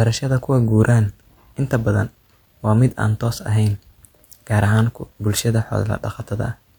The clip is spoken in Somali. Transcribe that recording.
Waxbarashada kuwa guraan inta badan waa mid aan toos ahayn, gaar ahaan bulshada xoolo-dhaqatada ah.